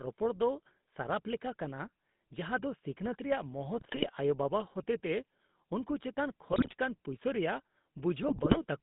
ᱨᱚᱯᱚᱲ ᱫᱚ ᱥᱟᱨᱟᱯ ᱠᱟᱱᱟ ᱡᱟᱦᱟᱸᱭ ᱫᱚ ᱥᱤᱠᱷᱱᱟᱹᱛ ᱨᱮᱭᱟᱜ ᱢᱚᱦᱚᱛ ᱥᱮ ᱟᱭᱳᱼᱵᱟᱵᱟ ᱦᱚᱛᱮᱛᱮ ᱩᱱᱠᱩ ᱪᱮᱛᱟᱱ ᱠᱷᱚᱨᱚᱪᱚᱜ ᱠᱟᱱ ᱯᱩᱭᱥᱟᱹ ᱨᱮᱭᱟᱜ ᱵᱩᱡᱷᱟᱹᱣ ᱵᱟᱹᱱᱩᱜ ᱛᱟᱠᱚᱣᱟ